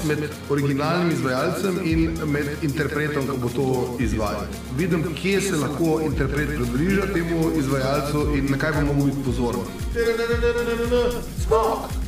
med originalnim izvajalcem in med interpretom, ki bo to izvajal. Vidim, kje se lahko interpret približa temu izvajalcu in na kaj bo mogel biti pozoren. Skok!